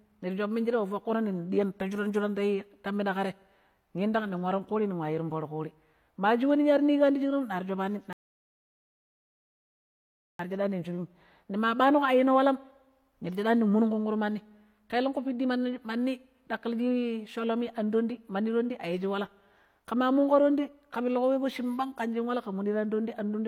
nira shubu minje wu foƙ ƙuno nindi ɗi yiddi yon ta shuran-shuran ƙa te yindang nin waro ƙuuri ninwa yirun foora ƙuri, ma we shi ninya ar niƙanim ti shiƙnom na shani nari shadani nin shubini nima ɓaonu ƙo ayino walam ti shuknom nira shadani nim yun kunƙu kelangƙu pidi manni ɗaƙiliji sholomi an tondi mandi tondi ayishi walam ke ma munko tondi ƙa piliƙo we shin ɓang ƙan shin wala kan tan tondi, an tonɗi